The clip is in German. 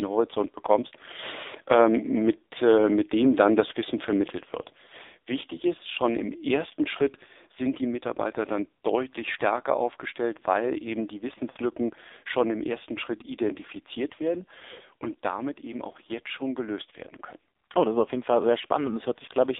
Horizont bekommst, ähm, mit, äh, mit dem dann das Wissen vermittelt wird. Wichtig ist, schon im ersten Schritt sind die Mitarbeiter dann deutlich stärker aufgestellt, weil eben die Wissenslücken schon im ersten Schritt identifiziert werden und damit eben auch jetzt schon gelöst werden können. Oh, das ist auf jeden Fall sehr spannend und es hört sich, glaube ich,